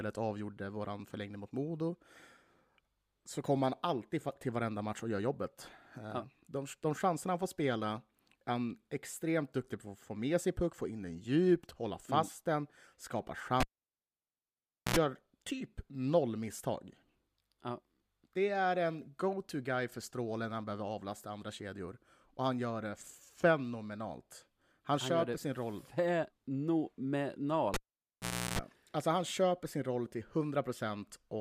avgjorde våran förlängning mot Modo, så kommer han alltid till varenda match och gör jobbet. Eh, ja. De, de chanserna han får spela han är extremt duktig på att få med sig puck, få in den djupt, hålla fast mm. den, skapa chanser gör typ noll misstag. Ja. Det är en go-to guy för strålen när han behöver avlasta andra kedjor och han gör det fenomenalt. Han, han köper sin roll. Fenomenalt ja. Alltså han köper sin roll till 100%